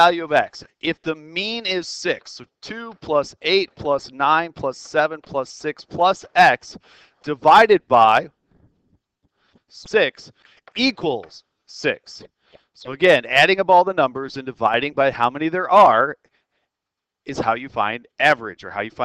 value of x. If the mean is 6, so 2 plus 8 plus 9 plus 7 plus 6 plus x divided by 6 equals 6. So again, adding up all the numbers and dividing by how many there are is how you find average or how you